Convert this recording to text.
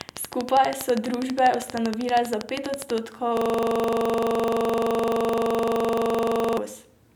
Skupaj so družbe ustvarile za pet odstotkov izvoz.